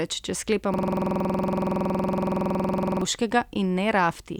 če sklepam Bovškega in ne rafti.